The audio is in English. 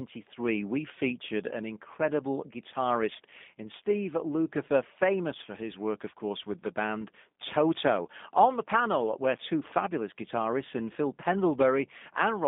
23, we featured an incredible guitarist in Steve Lukather, famous for his work, of course, with the band Toto. On the panel were two fabulous guitarists in Phil Pendlebury and